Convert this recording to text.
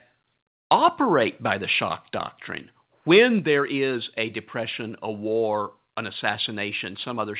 operate by the shock doctrine when there is a depression, a war, an assassination, some other